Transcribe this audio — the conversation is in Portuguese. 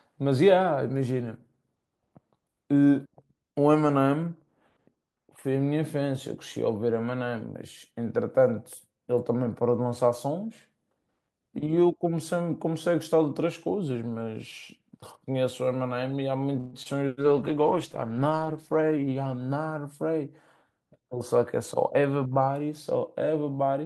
Mas, yeah, imagina. Eh, O Eminem foi a minha infância, eu cresci a ouvir Eminem, mas entretanto ele também parou de lançar sons e eu comecei, comecei a gostar de outras coisas, mas reconheço o Eminem e há muitos sons dele que eu gosto. I'm not afraid, I'm not afraid. Ele só quer só everybody, só everybody.